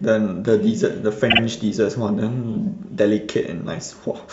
their the dessert the french desserts !wah! damn delicate and nice !wah!